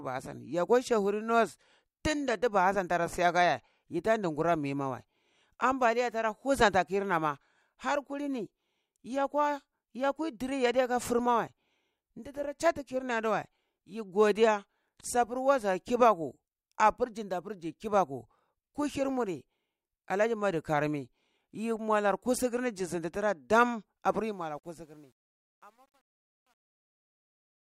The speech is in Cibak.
ba hassan ya kwa shehwi north tinda ti ba hassan tara siyaka yar, yitan di kura mii mawei ambaliya ta huzanta kir na ma harkulini yeh kwa ya kwue diri yade yaka fur mawa din tara chati kirna ma adiwei yi godiya sapur waza kibaku apur jindi da pur ji kibaku, kuhir muri alaji madu karami yi mualar kusukir ni ji zindi tra dam apur yi muala kusukri ni, ama ma sir kibaku tara ya,